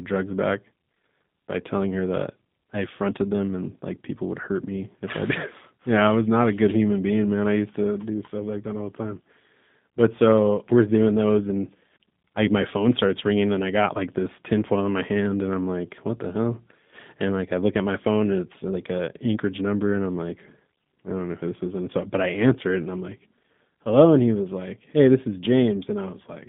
drugs back by telling her that I fronted them and like people would hurt me if I did. yeah, I was not a good human being, man. I used to do stuff like that all the time. But so we're doing those and I my phone starts ringing and I got like this tinfoil in my hand and I'm like, what the hell? And like I look at my phone and it's like a Anchorage number and I'm like, I don't know who this is and so but I answer it and I'm like, hello and he was like, hey, this is James and I was like,